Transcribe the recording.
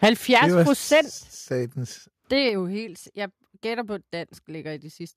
70 procent? Det er jo helt... Jeg gætter på, at dansk ligger i de sidste